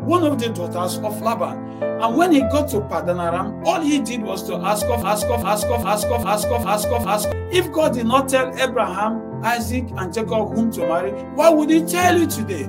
of the daughters of Laban. And when he got to Padanaram, all he did was to ask of If God did not tell Abraham, Isaac, and Jacob whom to marry, why would He tell you today?